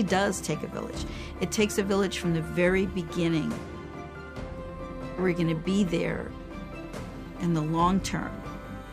does take a village. It takes a village from the very beginning. We're going to be there in the long term